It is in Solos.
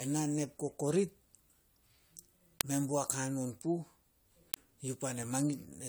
ena nep guo korit mei boak hanon puh, yu pan ne ne